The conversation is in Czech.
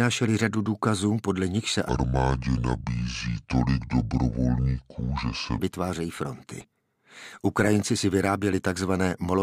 přinášeli řadu důkazů, podle nich se armádě nabízí tolik dobrovolníků, že se vytvářejí fronty. Ukrajinci si vyráběli takzvané